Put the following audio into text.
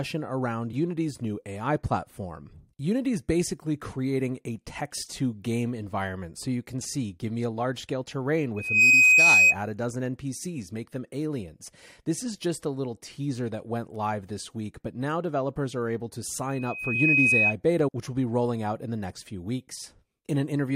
around Unity's new AI platform. Unity is basically creating a text to game environment. So you can see, give me a large scale terrain with a moody sky, add a dozen NPCs, make them aliens. This is just a little teaser that went live this week, but now developers are able to sign up for Unity's AI beta, which will be rolling out in the next few weeks. In an interview